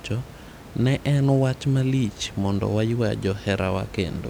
: Ne en wach malich mondo waywaa joherawa kendo.